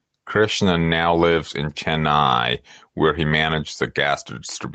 Krishnan now lives in Chennai, where he manages a gas distribution